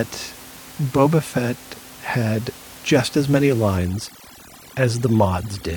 that Boba Fett had just as many lines as the mods did